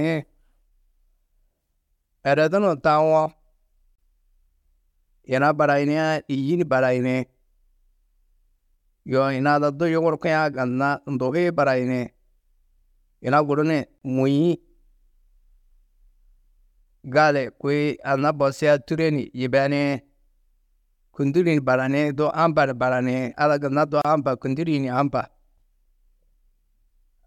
Eredu nuũ taũwo yina barayiniã yî ni barayini yoo yina ada du yugurkiã gunna nduhui barayini. Yina guru ni mûĩ. Gali kôi anna bosia tûre ni yibeniĩ, kûnduri ni baraniĩ, du amba ni baraniĩ. Ada gunna du amba, kûnduri-ĩ ni amba.